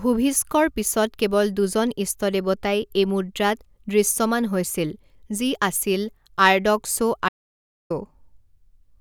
হুভিস্কৰ পিছত কেৱল দুজন ইষ্টদেৱতাই এই মুদ্ৰাত দৃশ্যমান হৈছিল যি আছিল আৰ্ড'ক্সো অ'শ্বো।